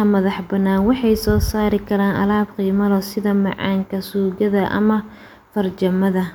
madaxbannaan waxay soo saari karaan alaab qiimo leh sida macaanka, suugada ama farmaajada.